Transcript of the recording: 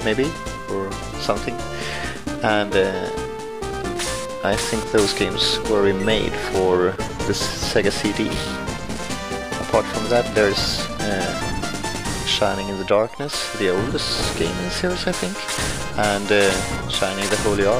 maybe, or something, and. Uh, I think those games were remade for the Sega CD. Apart from that, there's uh, Shining in the Darkness, the oldest game in the series, I think, and uh, Shining the Holy Ark,